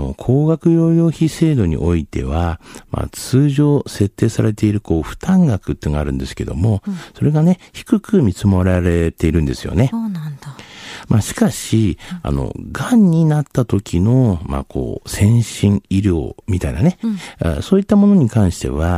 の、高額療養費制度においては、まあ、通常設定されている、こう、負担額っていうのがあるんですけども、うん、それがね、低く見積もられているんですよね。そうなんだ。まあ、しかし、あの、癌になった時の、まあ、こう、先進医療みたいなね、うん、そういったものに関しては、